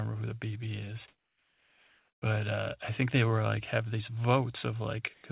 remember who the BB is. But uh, I think they were like have these votes of like because